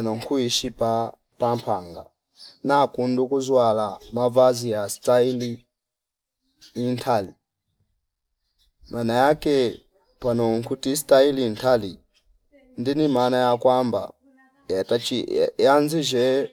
yano nkuishi pa- pampapanga nakundu kuzwla mavazi ya staili ntai maana ake pano nkuti staili ntailki ndini maana ya kwamba yatachi ye yanzishe